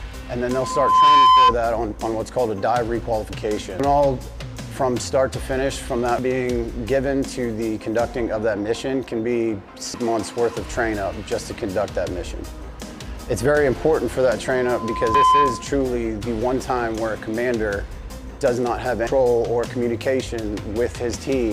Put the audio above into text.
and then they'll start training for that on, on what's called a dive requalification. in all, from start to finish, from that being given to the conducting of that mission can be six eight months worth of train up just to conduct that mission. It's very important for that train up because this is truly the one time where a commander does not have any control or communication with his team